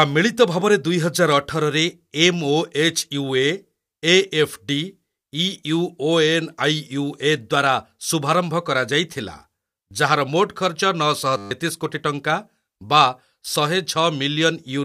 ମିଳିତ ଭାବରେ ଦୁଇହଜାର ଅଠର ରେ M O H U A, A F D, E U ଓ ଏନ୍ ଆଇ ୟୁ ଏ ଦ୍ବାରା ଶୁଭାରମ୍ଭ କରାଯାଇଥିଲା, ଯାହାର ମୋଟ ଖର୍ଚ୍ଚ ନଅଶହ ତେତିଶି କୋଟି ଟଙ୍କା ବା ଶହେଛଅ ମିଲିୟନ୍